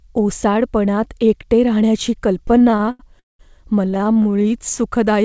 ओसाडपणात एकटे राहण्याची कल्पना मला मुळीच सुखदायक